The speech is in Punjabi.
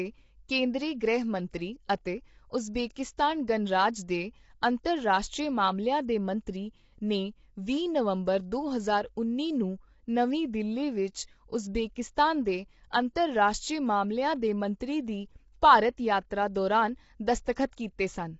ਤੇ ਕੇਂਦਰੀ ਗ੍ਰਹਿ ਮੰਤਰੀ ਅਤੇ ਉਜ਼ਬੇਕਿਸਤਾਨ ਗਣਰਾਜ ਦੇ ਅੰਤਰਰਾਸ਼ਟਰੀ ਮਾਮਲਿਆਂ ਦੇ ਮੰਤਰੀ ਨੇ ਵੀਹ ਨਵੰਬਰ, ਦੋ ਹਜ਼ਾਰ ਉੱਨੀ ਨੂੰ ਨਵੀਂ ਦਿੱਲੀ ਵਿੱਚ ਉਜ਼ਬੇਕਿਸਤਾਨ ਦੇ ਅੰਤਰਰਾਸ਼ਟਰੀ ਮਾਮਲਿਆਂ ਦੇ ਮੰਤਰੀ ਦੀ ਭਾਰਤ ਯਾਤਰਾ ਦੌਰਾਨ ਦਸਤਖ਼ਤ ਕੀਤੇ ਸਨ।